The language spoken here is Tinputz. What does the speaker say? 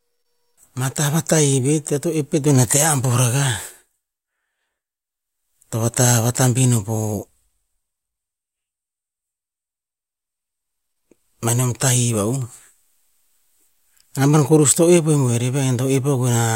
Ama tah va tahi vei pet eo to epina teh ambuh rakah, to vata vatabin o po o manium tahi va'uh. Anamban kurus to ep i buer iveh gen eo to epina